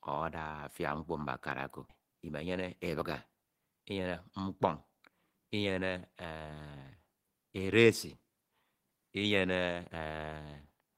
o aba afia mkpo mmakara oto Imenyene ebihihe, Inyene mkpọn Inyene edesi, Inyene